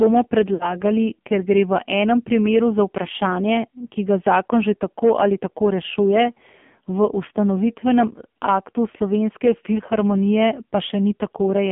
bomo predlagali, ker gre v enem primeru za vprašanje, ki ga zakon že tako ali tako rešuje, v ustanovitvenem aktu Slovenske filharmonije pa še ni tako